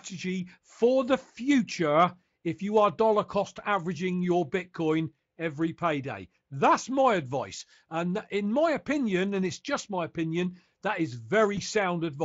for the future if you are dollar cost averaging your Bitcoin every payday. That's my advice. And in my opinion, and it's just my opinion, that is very sound